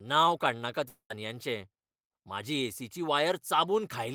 नांव काडनाका चानयांचें, म्हाजी एसीची वायर चाबून खायली